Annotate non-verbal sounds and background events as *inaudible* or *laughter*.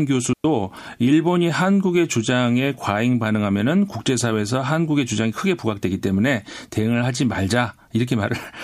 교수도 일본이 한국의 주장에 과잉 반응하면은 국제사회에서 한국의 주장이 크게 부각되기 때문에 대응을 하지 말자. 이렇게 말을 *laughs*